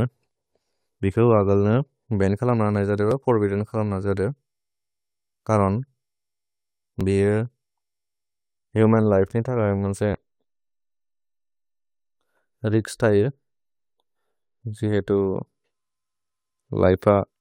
नैव भिकौ अदल्न। भेन् कलम् नैव नैजदेब फोर्बिद्देन् कलम् नैजदेब। करन् भिय हुमन् लिफे नि थक मन्से रिक्स् थैय जि हेतु लिफे-अ